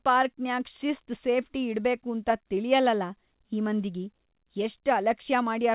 ಪಾರ್ಕ್‌ನ್ಯಾಗ್ ಶಿಸ್ತ್ ಸೇಫ್ಟಿ ಇಡಬೇಕಂತೂ ತಿಳಿಯಲ್ಲಲಾ ಈ ಮಂದಿಗಿ.. ಎಷ್ಟ್‌ ಅಲಕ್ಷ್ಯಾ ಮಾಡ್ಯಾರ್‌